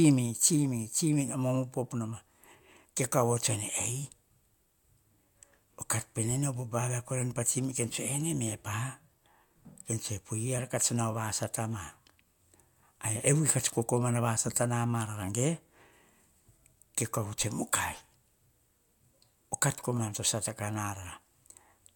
tsimi, tsimi, tsimi, nemam opop noma. Ke kaovo tsoe ene, "ei" o kat pene nene opopo vavia korai nu pa tsimi. Kene tsoe, "pui", eara kats to nao vasata ma "ai", ei vui kats kokomana vasata narara gei? Ke kaovo tsoe ene, mukai, o kat komana to sata kana rara.